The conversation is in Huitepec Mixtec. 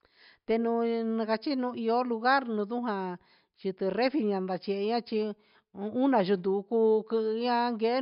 te nui na cachi iyo lugar un ndujaa refri a nda gachi una yundu cuu quihia